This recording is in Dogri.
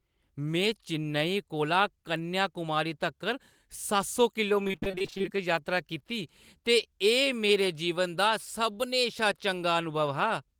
मैं चेन्नई कोला कन्याकुमारी तक्कर सत्त सौ किलोमीटर दी शिड़क यात्रा कीती ते एह् मेरे जीवन दा सभनें शा चंगा अनुभव हा।